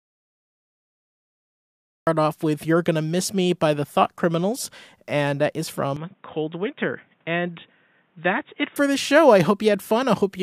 start off with You're Gonna Miss Me by the Thought Criminals. And that is from Cold Winter. And that's it for the show. I hope you had fun. I hope you